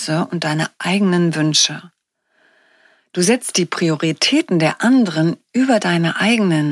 und deine eigenen Wünsche. Du setzt die Prioritäten der anderen über deine eigenen